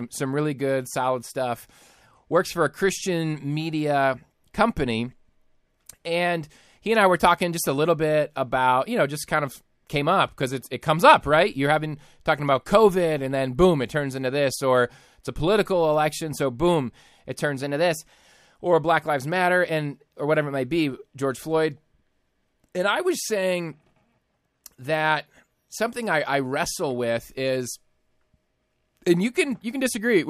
some really good, solid stuff. Works for a Christian media company, and he and I were talking just a little bit about you know just kind of came up because it, it comes up, right? You're having talking about COVID, and then boom, it turns into this, or it's a political election, so boom, it turns into this, or Black Lives Matter, and or whatever it might be, George Floyd. And I was saying that something I, I wrestle with is, and you can you can disagree